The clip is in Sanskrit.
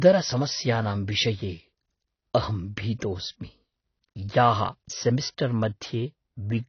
उदरसमस्यानां विषये अहं भीतोस्मि, याः सेमिस्टर् मध्ये